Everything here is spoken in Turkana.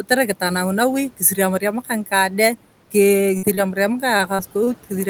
kotere kitanana nawui kisiriam riam ka ng’ikade, kisiriam riam kaekasukout, kisiria